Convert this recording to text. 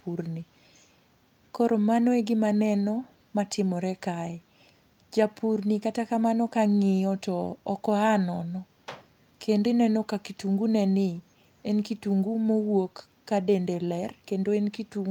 nopurni. Koro mano e gima aneno matimore kae. Japurni kata kamano kaang'iyo to ok oa nono. Kendo ineno ka kitungu ne ni en kitungu ma owuok ka dende ler. Kendo en kitungu